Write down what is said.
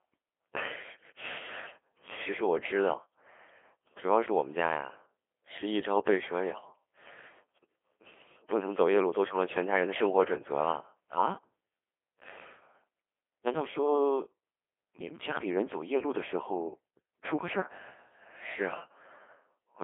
其实我知道，主要是我们家呀，是一朝被蛇咬，不能走夜路都成了全家人的生活准则了啊。难道说，你们家里人走夜路的时候出过事儿？是啊，我